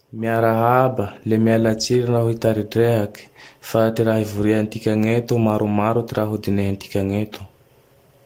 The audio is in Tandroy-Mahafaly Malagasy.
Miarahaba. Le mialatsigny nao hitari-drehaky. Fa ty raha hivoria-tikagne eto, maromaro ty raha hodiniantikagne eto.